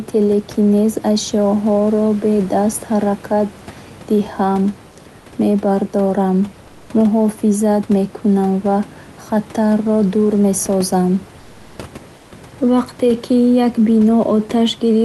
телекинез. ашёҳоро бе даст ҳаракат диҳам мебардорам, муҳофизат мекунам, ва хатарро дур месозам. Вақте ки як бино оташ гирифт,